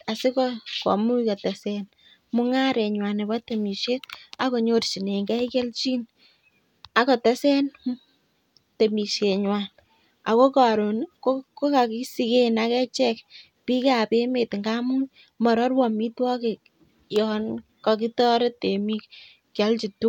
asikomuch kotesen tai mung'aremywan ne bo temisiet akonyorchinengee kelchin akotesen temisienywan kokokisiken agechek biikab emet amun mororuu amitwogik yon kokitoret temik kyolchi